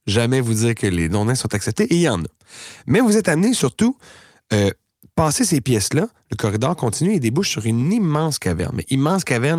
jamais vous dire que les non sont acceptés, et il y en a. Mais vous êtes amené surtout, euh, passer ces pièces-là, le corridor continue et débouche sur une immense caverne. Mais immense caverne,